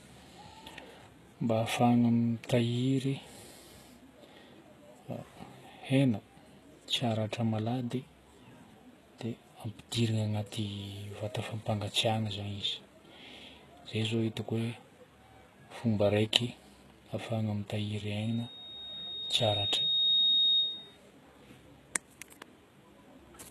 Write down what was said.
Mba hahafahagna mitahiry hena tsy haratra malady dia ampidirina agnaty vata fampangatsiahagna zagny izy. Zay zao hitako hoe fomba raiky ahafahagna mitahiry hena tsy haratra